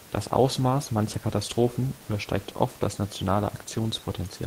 Das Ausmaß mancher Katastrophen übersteigt oft das nationale Aktionspotenzial.